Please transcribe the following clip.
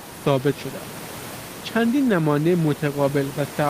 ثابت شده است چندین نماینده متقابل و سبزها